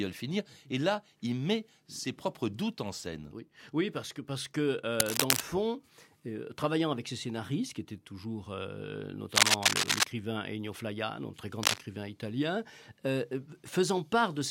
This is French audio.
va le finir. Et là, il met ses propres doutes en scène. Oui, oui parce que, parce que euh, dans le fond, euh, travaillant avec ses scénaristes, qui étaient toujours euh, notamment l'écrivain Ennio Flaiano, très grand écrivain italien, euh, faisant part de